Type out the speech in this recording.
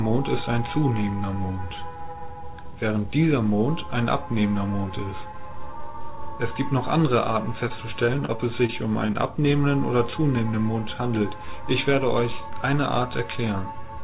Mond ist ein zunehmender Mond während dieser Mond ein abnehmender Mond ist. Es gibt noch andere Arten festzustellen, ob es sich um einen abnehmenden oder zunehmenden Mond handelt, ich werde euch eine Art erklären.